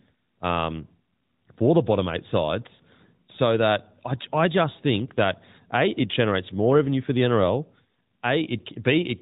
um, for the bottom eight sides, so that I, I just think that a it generates more revenue for the NRL. A, it, B, it